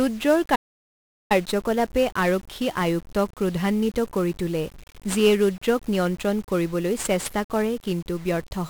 ৰুদ্ৰৰ কাৰ্য্যকলাপে আৰক্ষী আয়ুক্তক ক্ৰোধান্বিত কৰি তোলে, যিয়ে ৰুদ্ৰক নিয়ন্ত্ৰণ কৰিবলৈ চেষ্টা কৰে কিন্তু ব্যৰ্থ